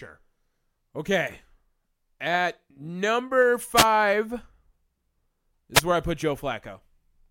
sure. Okay. At number five is where I put Joe Flacco.